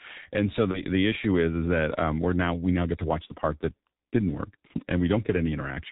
And so the the issue is is that um, we're now we now get to watch the part that didn't work and we don't get any interaction